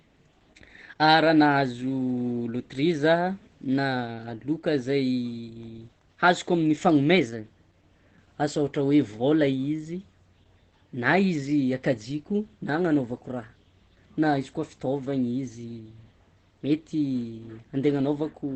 Ah raha nahazo loteria zah na loka zay hazoko amin'ny fanomezana asa ohatra hoe vôla izy na izy kajiko na agnanaovako raha na izy koa fitavana izy mety ande hagnanaovako